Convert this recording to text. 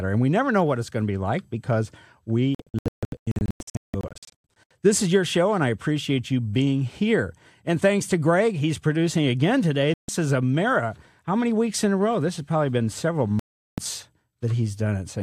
And we never know what it's going to be like because we live in St. Louis. This is your show, and I appreciate you being here. And thanks to Greg, he's producing again today. This is a Mara. How many weeks in a row? This has probably been several months that he's done it.